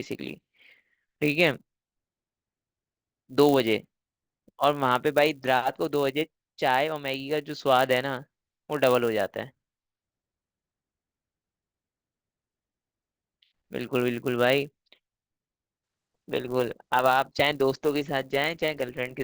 basically ठीक है दो बजे और वहां पे भाई रात को दो बजे चाय और मैगी का जो स्वाद है ना वो डबल हो जाता है बिल्कुल बिल्कुल भाई बिल्कुल अब आप चाहे दोस्तों के साथ जाएं चाहे गर्लफ्रेंड के